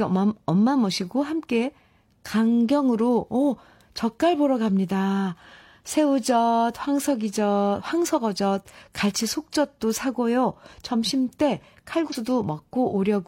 엄마, 엄마 모시고 함께 강경으로 오 젓갈 보러 갑니다. 새우젓, 황석이젓, 황석어젓, 갈치 속젓도 사고요. 점심때 칼국수도 먹고 오려고요.